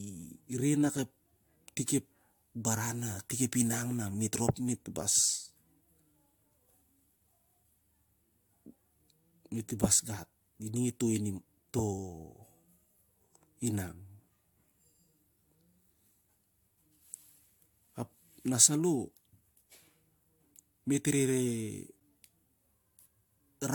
lo reh nak itik ep baran o ep inang na bas gat iding toh inang. Ap nasaloh me't rereh